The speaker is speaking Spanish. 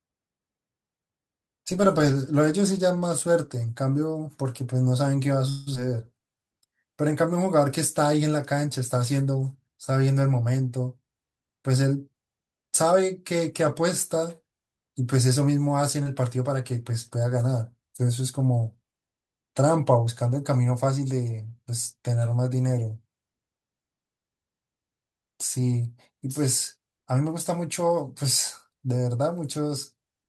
Sí, pero pues lo de ellos sí ya es más suerte, en cambio, porque pues no saben qué va a suceder. Pero en cambio un jugador que está ahí en la cancha, está haciendo, está viendo el momento, pues él sabe que, que apuesta y pues eso mismo hace en el partido para que pues pueda ganar. Entonces es como trampa, buscando el camino fácil de pues, tener más dinero. Sí, y pues a mí me gusta mucho, pues de verdad, muchos,